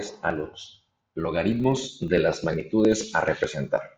a los logaritmos de las magnitudes a representar.